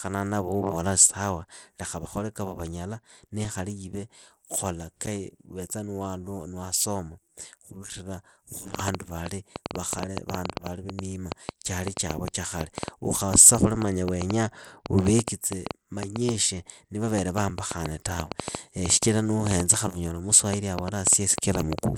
ulekhanaa navo uvola sawa lekha vakhole kavovanyala niikhali iwe khola ka uvetsaa niwasoma khuvirila khuvandu vali va khale, vandu vali va miima chali chavo cha khale. Ukhasa khuli manya wenya uveekitse manyishi ni vavere vaambakhane tawe. Shichira nuuhenza unyola khali muswahili avolaa 'asiye sikia la mkuu